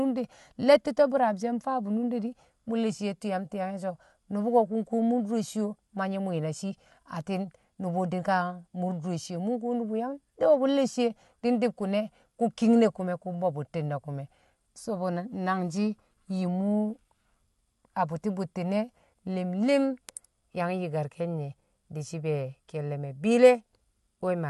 nunde letti̱ to̱ bi̱raab she̱ mfaabṵ nunde di̱ bṵlle̱ shiye twiya twiya ye̱ so̱ nṵbṵ ko̱ kṵ nkuwo mur dure shi o̱ ma nyi wmi na shii atti̱n nṵbṵ di̱kan murdurre shiye mṵ nko nṵbṵ yang twiya bṵlle̱ shiye di̱ ndi̱b kṵne̱ kṵ king ne̱ kṵme̱ kṵ bo bṵtti̱n ne̱ kṵme̱ sabona na nang shi̱ yim wṵ a bṵti̱ bṵtti̱n e̱ li̱mli̱im yang yi̱karke̱l ni̱ye̱ di̱shi̱ be̱e̱ ke̱lle̱ me̱ biile we̱